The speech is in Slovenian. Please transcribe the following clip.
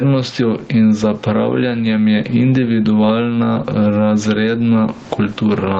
zmernostjo in zapravljanjem je individualna, razredna, kulturna